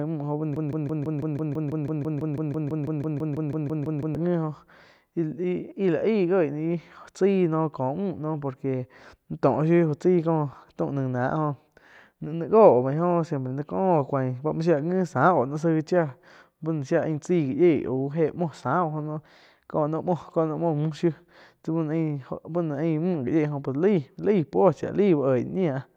ain mü jo si ba ngi oh íh-íh la aíh gien ná chaí noh koh müh no por que náih tó shiu fu chai cóh taum naih náh oh naig jo oh bain oh siempre nai có oh cuain bá muo shiá ngi tsá oh nóh zaí chía bu no shía ain chaí gá yiéi aú éh muoh sá oh kó nóh muoh kó no muoh muh shiu tsi bu no ain bu no ain mü ga yieg lai puoh cháh, laíh úh oi náh ñía.